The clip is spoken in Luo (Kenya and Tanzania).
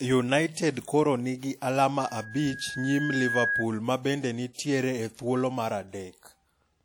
United kor nigi alama abich nyim Liverpool mabende nitiere e thuolo mar adek.